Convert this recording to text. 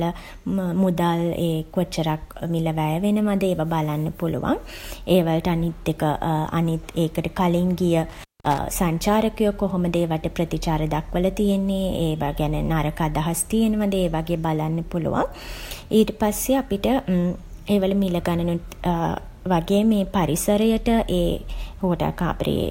මුදල් ඒ කොච්චරක් මිළ වැය වෙනවද කියල බලන්න පුළුවන්. ඒකට අනිත් එක ඒකට කලින් ගිය සංචාරකයෝ කොහොමද ඒවාට ප්‍රතිචාර දක්වල තියෙන්නේ ඒවා ගැන නරක අදහස් තියෙනවද ඒ වගේ බලන්න පුළුවන්. ඊට පස්සේ අපිට ඒවල මිළ ගණනුත් වගේම ඒවල පරිසරයට ඒ හෝටල් කාමරයේ